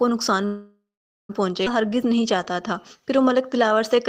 को नुकसान पहुंचेगा हरगिज़ नहीं चाहता था फिर वो मलक तिलावर से